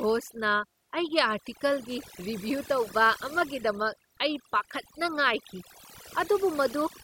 ꯕꯣꯁꯅ ꯑꯩꯒꯤ ꯑꯥꯔꯇꯤꯀꯜꯒꯤ ꯔꯤꯚ꯭ꯌꯨ ꯇꯧꯕ ꯑꯃꯒꯤꯗꯃꯛ ꯑꯩ ꯄꯥꯈꯠꯅ ꯉꯥꯏꯈꯤ, ꯑꯗꯨꯕꯨ ꯃꯗꯨ